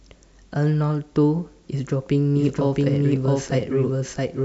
Arnoldo IS dropping Me off At Riverside Road